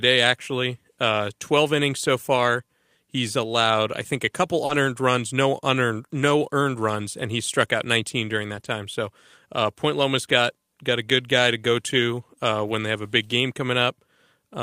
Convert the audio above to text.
today, actually. Uh, twelve innings so far. He's allowed, I think, a couple unearned runs, no unearned, no earned runs, and he struck out 19 during that time. So, uh, Point Loma's got got a good guy to go to uh, when they have a big game coming up,